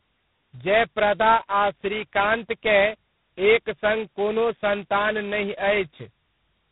जयप्रदा आ श्रीकान्तकेँ एक सङ्ग कोनो सन्तान नहि अछि।